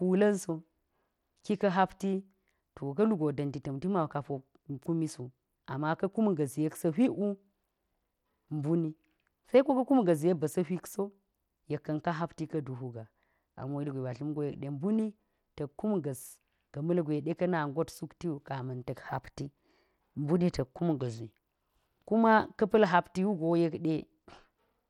hwulanso ki ka̱ hapti ko ka̱lugo da̱nti tamti mago kapo kumiso ama ka kun ga̱zi yek sa hwikwu mbani seko ka kun ga̱zi yek ba̱ sa̱ hwik so yek ka̱n ka hapti ka dutu ga. A mo ilgwe ba dla̱mgo yek ɗe mbami tak kumgazatga̱ malgwe kana ngot suktiwu ka man tak hapti, mbuni tak kun ga̱zi, kuma ka̱ pa̱l hapti wu go yek di,